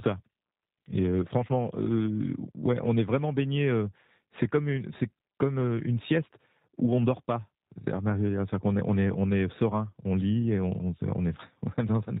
ça. Et euh, franchement, ouais, on est vraiment baigné. c'est comme une, c'est comme une sieste où on dort pas. C'est-à-dire qu'on est, on est, on est serein, on lit et on, est, on est dans un